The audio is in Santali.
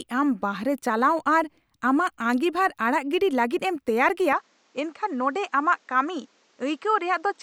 ᱟᱢ ᱵᱟᱨᱦᱮ ᱪᱟᱞᱟᱣ ᱟᱨ ᱟᱢᱟᱜ ᱟᱸᱜᱤᱵᱷᱟᱨ ᱟᱲᱟᱜ ᱜᱤᱰᱤ ᱞᱟᱹᱜᱤᱫ ᱮᱢ ᱛᱮᱭᱟᱨ ᱜᱮᱭᱟ ᱮᱱᱠᱷᱟᱱ ᱱᱚᱸᱰᱮ ᱟᱢᱟᱜ ᱠᱟᱹᱢᱤ ᱟᱹᱭᱠᱟᱹᱣ ᱨᱮᱭᱟᱜ ᱫᱚ